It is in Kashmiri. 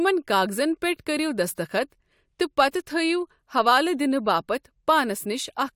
تِمَن کاغزَن پٮ۪ٹھ کٔرِو دستخط، تہٕ پتہٕ تھٲیِو حوالہٕ دِنہٕ باپتھ پانَس نِش اکھ